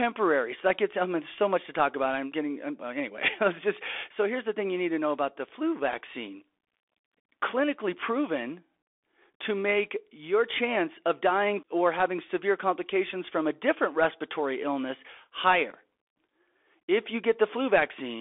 temporary. So that gets, I mean, there's so much to talk about. I'm getting, uh, uh, anyway, let's just, so here's the thing you need to know about the flu vaccine clinically proven to make your chance of dying or having severe complications from a different respiratory illness higher. If you get the flu vaccine,